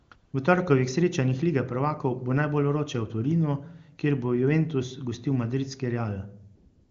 V torkovih srečanjih Lige prvakov bo najbolj vroče v Torinu, kjer bo Juventus gostil madridski Real.